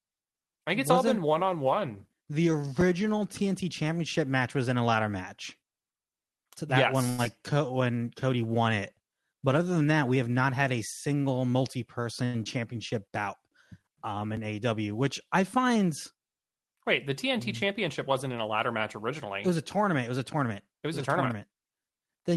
I think it's all been one on one. The original TNT championship match was in a ladder match. So that yes. one like Co- when Cody won it. But other than that, we have not had a single multi-person championship bout um in AW, which I find Wait, the TNT mm. championship wasn't in a ladder match originally. It was a tournament. It was a tournament. It was, it was a, tournament. tournament. Then